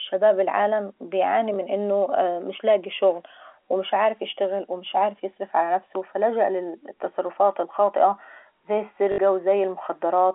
شباب العالم بيعاني من انه مش لاقي شغل ومش عارف يشتغل ومش عارف يصرف على نفسه فلجأ للتصرفات الخاطئة زي السرقة وزي المخدرات